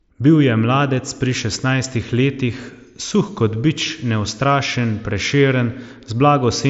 Bil je mladec pri šestnajstih letih, suh kot bič, neustrašen, prešeren, z blago